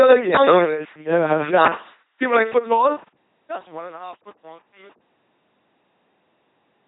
y'all, y'all know what it is. Yeah. That's people like football. That's one and a half football fields with the end zones.